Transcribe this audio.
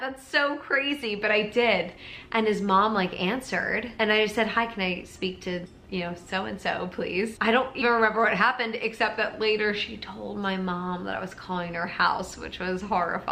that's so crazy but I did and his mom like answered and I just said hi can I speak to you know, so and so, please. I don't even remember what happened, except that later she told my mom that I was calling her house, which was